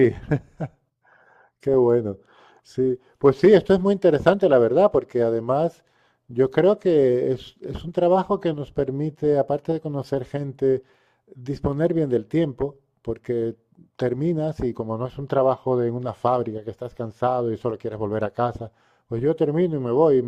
qué bueno. Sí, pues sí, esto es muy interesante, la verdad, porque además yo creo que es, es un trabajo que nos permite, aparte de conocer gente, disponer bien del tiempo, porque terminas y como no es un trabajo de una fábrica que estás cansado y solo quieres volver a casa, pues yo termino y me voy y